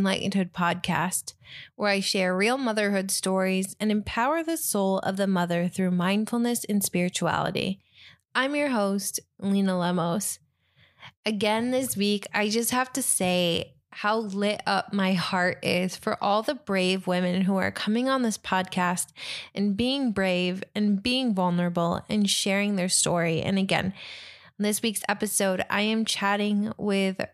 Enlightenedhood podcast, where I share real motherhood stories and empower the soul of the mother through mindfulness and spirituality. I'm your host, Lena Lemos. Again, this week, I just have to say how lit up my heart is for all the brave women who are coming on this podcast and being brave and being vulnerable and sharing their story. And again, on this week's episode, I am chatting with